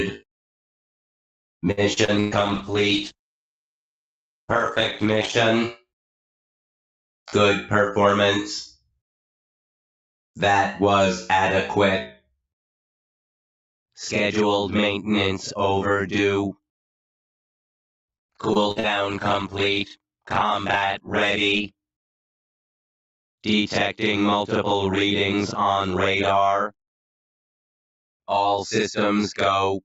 Mission complete. Perfect mission. Good performance. That was adequate. Scheduled maintenance overdue. Cooldown complete. Combat ready. Detecting multiple readings on radar. All systems go.